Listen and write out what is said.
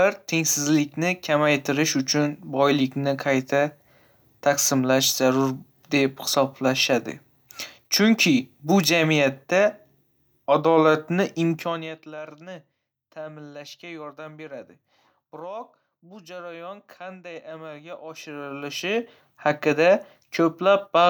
tengsizlikni kamaytirish uchun boylikni qayta taqsimlash zarur deb hisoblashadi, chunki bu jamiyatda adolatli imkoniyatlarni ta'minlashga yordam beradi. Biroq, bu jarayon qanday amalga oshirilishi haqida ko'plab